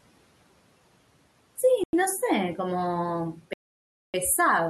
Sí, no sé, como pesado,